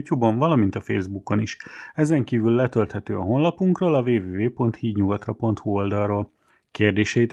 YouTube-on, valamint a Facebookon is. Ezen kívül letölthető a honlapunkról, a www.hídnyugatra.hu oldalról. Kérdéseiteket,